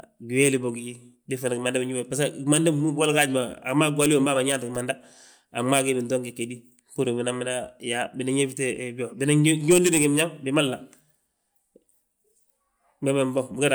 giwéli bógi, bég fana gimandi bingi yóbodi, gimandi mbúŋ bigolla gaaji ma, a gmaa gwaliyom bàa ma nyaanti gimanda. A gmaa gi binto ngegegi, búri binan mada yaa, biñaŋ bimahla, bembe nboŋ bigadu